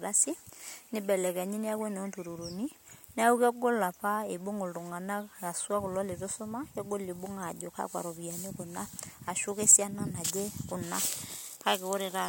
enkardasi neibelekenyi niaku inoo ntururuni niaku kegol apa eibung iltunganak haswa apa lelo leitu eisuma aajo kawa ropiyiani kuna ashuu kesiana naje kuna kake ore taata